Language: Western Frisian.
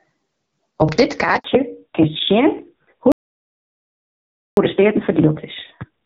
Op dit kaartsje kinst sjen hoe't oer de steaten ferdield is.